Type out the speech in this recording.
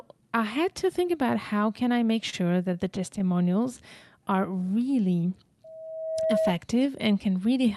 I had to think about how can I make sure that the testimonials are really effective and can really